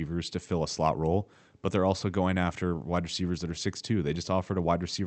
receivers to fill a slot role, but they're also going after wide receivers that are 6'2. They just offered a wide receiver